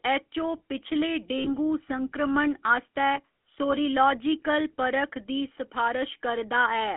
H . O . पिछले dengue संक्रमण आस्तै सीरोलाजिकल परख दी सफारश करदा ऐ